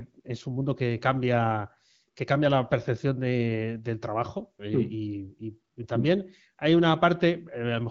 es un mundo que cambia, que cambia la percepción del trabajo hmm. y, también hay una parte, a lo